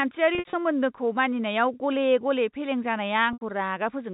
रांखान्थियारि समखोन्दोखौ मानिनायाव गले गले फेलेंजानाया आंखौ रागा